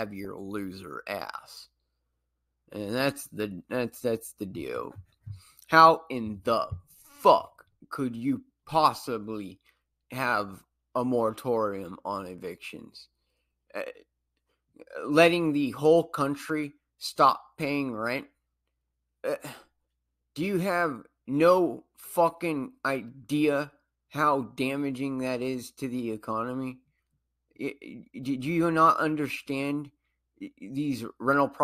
your loser ass. And that's the that's that's the deal. How in the fuck could you possibly have a moratorium on evictions? Uh, letting the whole country stop paying rent? Uh, do you have no fucking idea how damaging that is to the economy? Do you not understand these rental